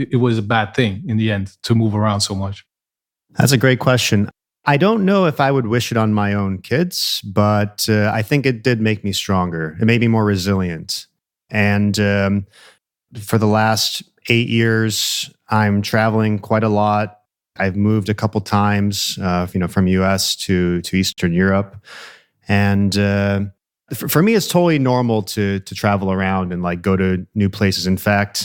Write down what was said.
it was a bad thing in the end to move around so much? That's a great question. I don't know if I would wish it on my own kids, but uh, I think it did make me stronger. It made me more resilient. And um, for the last eight years, I'm traveling quite a lot. I've moved a couple times, uh, you know, from U.S. to to Eastern Europe, and uh, for, me, it's totally normal to to travel around and like go to new places. In fact,